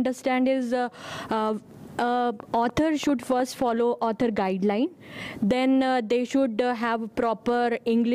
understand is uh, uh, uh, author should first follow author guideline then uh, they should uh, have proper english